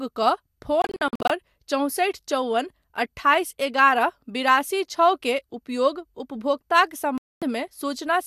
कऽ phone number चौँसठि चौवन अठाइस एगारह बिरासी छओ के उपयोग उपभोक्ताक सम्बन्धमे सूचना